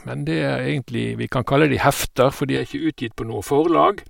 men det er egentlig Vi kan kalle de hefter, for de er ikke utgitt på noe forlag.